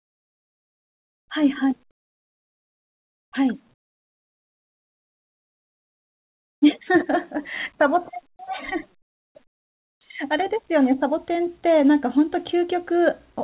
はいはい。はい。サボテンあれですよね、サボテンってなんかほんと究極、お